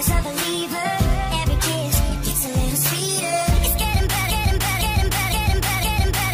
Cause I believe her